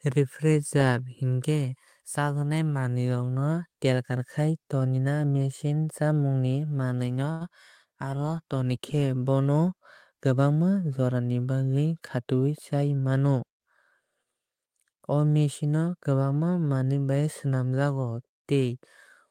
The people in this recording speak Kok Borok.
Refrigerator hinkhe chajaknai manwui rok no telkar khai tonina machine. Chamung ni manwui no aro o tonikhe bono kwbangma jora ni bagwui khatiui chai mano. O machine o kwbangma manwui bai swlamjago tei